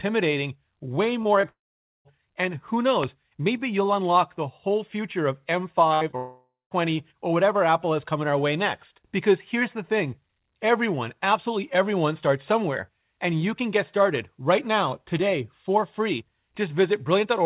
intimidating, way more and who knows, maybe you'll unlock the whole future of M5 A20 or whatever Apple has coming our way next. Because here's the thing everyone, absolutely everyone, starts somewhere. And you can get started right now, today, for free. Just visit brilliant.org